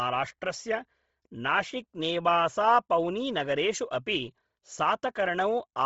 महाराष्ट्रस्य नाशिक्नेवासापौनीनगरेषु अपि सातकर्णौ